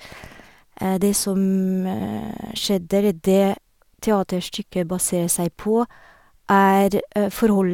det som skjedde eller Det teaterstykket baserer seg på, er forholdet